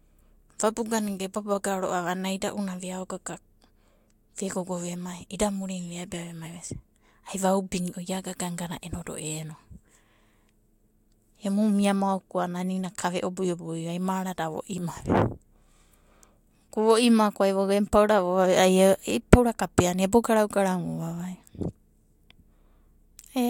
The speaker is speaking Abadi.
Vabugana e'babaga roava a'anana aida'ura ve'aogaga'a ve'gogo vemai, idamaurina ve'abia vemai, ve'sia va'ibinio ai ia'agoganai, gana enodo eno, emu mia maokuna anina ve'o ai marana da'voima ko ai vo'ima a'anana emu paurada vova ve'oda voga vo'ebo ebo garau'garau, ia paura kapeana voebo garau'garau, ea